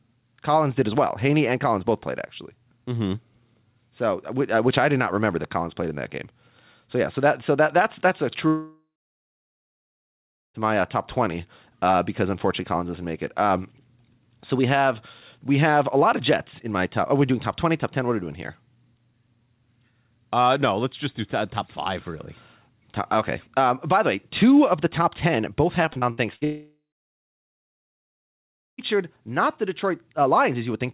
Collins did as well. Hanie and Collins both played, actually. Mm-hmm. So, uh, uh, which I did not remember that Collins played in that game. So yeah, so that so that that's that's a truly to my uh, top twenty uh, because unfortunately Collins doesn't make it. Um, so we have we have a lot of Jets in my top. Are oh, we doing top 20, top 10? What are we doing here? Uh, no, let's just do t- uh, top five, really. okay. Um, by the way, two of the top 10 both happened on Thanksgiving. featured not the Detroit uh, Lions, as you would think,